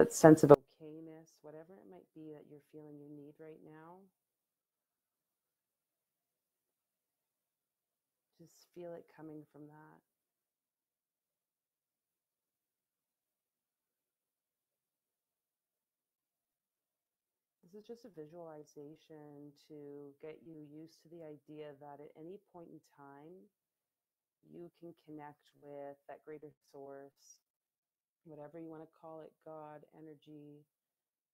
that sense of okayness, whatever it might be that you're feeling you need right now. Just feel it coming from that. This is just a visualization to get you used to the idea that at any point in time, you can connect with that greater source, whatever you want to call it God, energy,